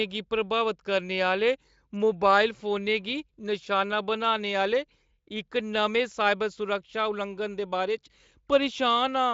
गी प्रभावत करने आह्‌ले मोबाइल फोनें गी नसाना बनाने आह्‌ले इक नमें साइबर सुरक्षा लुआंघन दे बारे च परेशान आं।